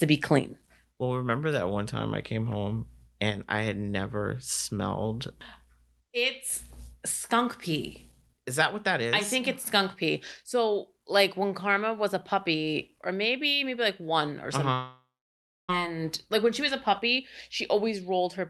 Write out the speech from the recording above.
to be clean. Well, remember that one time I came home and I had never smelled. It's skunk pee. Is that what that is? I think it's skunk pee. So like when Karma was a puppy, or maybe maybe like one or uh-huh. something. And like when she was a puppy, she always rolled her back